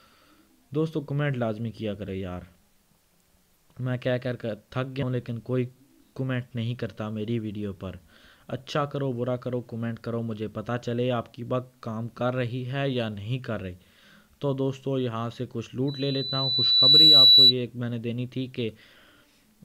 دوستو کمنٹ لازمی کیا کرے یار میں کہہ کر تھک گیا ہوں لیکن کوئی کمنٹ نہیں کرتا میری ویڈیو پر اچھا کرو برا کرو کمنٹ کرو مجھے پتا چلے آپ کی بگ کام کر رہی ہے یا نہیں کر رہی تو دوستو یہاں سے کچھ لوٹ لے لیتا ہوں خوشخبری آپ کو یہ ایک میں نے دینی تھی کہ